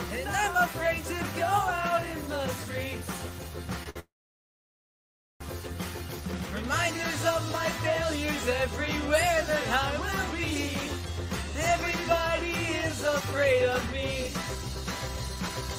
And I'm afraid to go out in the streets. Reminders of my failures everywhere that I will be. Everybody is afraid of me.